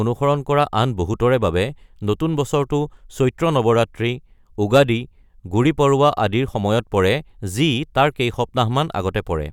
অনুসৰণ কৰা আন বহুতৰে বাবে নতুন বছৰটো চৈত্ৰ নৱৰাত্ৰী, উগাদী, গুড়ি পড়ৱা আদিৰ সময়ত পৰে, যি তাৰ কেইসপ্তাহমান আগতে পৰে।